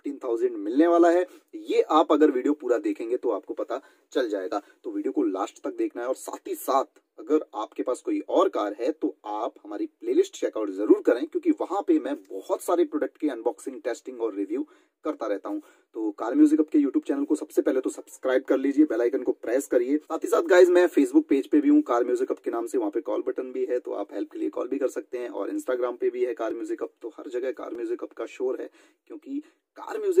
fifteen thousand मिलने वाला है ये आप अगर वीडियो पूरा देखेंगे तो आपको पता चल जाएगा तो वीडियो को लास्ट तक देखना है और साथ ही साथ अगर आपके पास कोई और कार है तो आप हमारी प्लेलिस्ट चेकआउट जरूर करें क्योंकि वहां पे मैं बहुत सारे प्रोडक्ट की अनबॉक्सिंग टेस्टिंग और रिव्यू करता रहता हूं तो कार म्यूजिक अप के यूट्यूब चैनल को सबसे पहले तो सब्सक्राइब कर लीजिए बेल आइकन को प्रेस करिए साथ ही साथ गाइज मैं फेसबुक पेज पे भी हूँ कार म्यूजिक अप के नाम से वहाँ पे कॉल बटन भी है तो आप हेल्प के लिए कॉल भी कर सकते हैं और इंस्टाग्राम पे भी है कार म्यूजिक अप तो हर जगह कार म्यूजिक अप का शोर है क्योंकि कार म्यूजिक